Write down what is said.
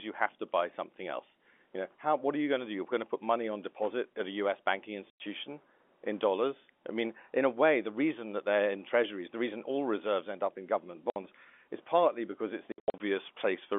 you have to buy something else. You know, how, what are you going to do? You're going to put money on deposit at a U.S. banking institution in dollars. I mean, in a way, the reason that they're in treasuries, the reason all reserves end up in government bonds, is partly because it's the obvious place for